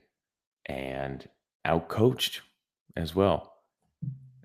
and outcoached as well.